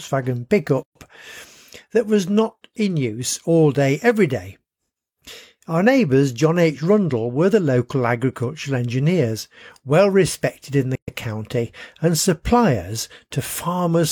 Volkswagen pickup that was not in use all day, every day. Our neighbours, John H. Rundle, were the local agricultural engineers, well respected in the county and suppliers to farmers